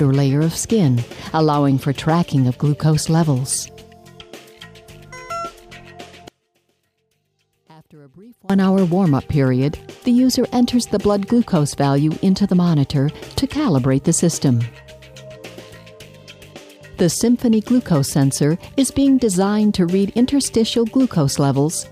layer of skin, allowing for tracking of glucose levels. After a brief one hour warm up period, the user enters the blood glucose value into the monitor to calibrate the system. The Symphony glucose sensor is being designed to read interstitial glucose levels